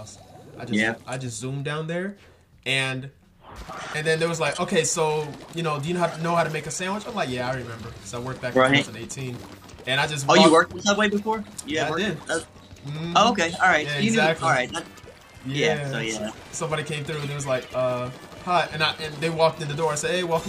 house. I just, yeah. I just zoomed down there, and and then there was like, okay, so, you know, do you know how to, know how to make a sandwich? I'm like, yeah, I remember, because I worked back right. in 2018. And I just walked. Oh, you worked in Subway before? Yeah, yeah I did. mm. oh, okay, all right. Yeah, exactly. all right. yeah, yeah, so yeah. Somebody came through and it was like, uh, Hi, and, I, and they walked in the door. I said, hey, welcome